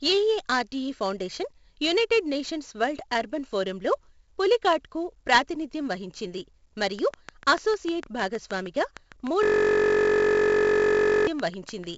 AARDE foundation United Nations World Urban ఫోరమ్లో పులికాట్కు ప్రాతినిధ్యం వహించింది మరియు అసోసియేట్ భాగస్వామిగా మూడవ వహించింది.